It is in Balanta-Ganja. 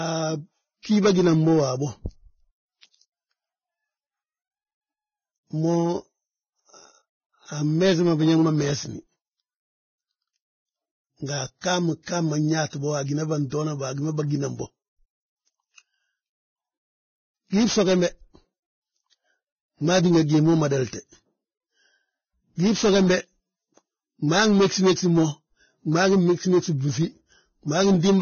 bgí bâgina bo waabo, mo a meesi ma biñaŋ ma meesini, ngi a ghami ghama nyaati bo a gi ma bântoona bo, a gi ma bâginan bo. Gii bso gembe, gmaa tinga gii mo madirte, gii bso gembe, gmaa megesi megsi mo, gmaa gi megsi megsi blúŧi, gmaa gi